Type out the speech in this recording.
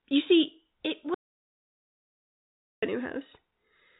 You see, it wasn't a new house.